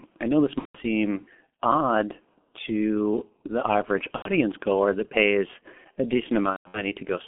I know this seem odd to the average audience goer that pays a decent amount of money to go